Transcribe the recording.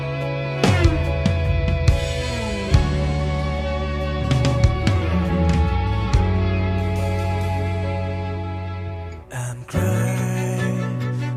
I'm